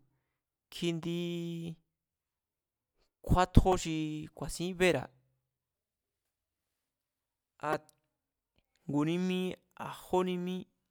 kjindi kjúátjó xi ku̱a̱sín bera̱, a nguní mí asa̱ jóní mí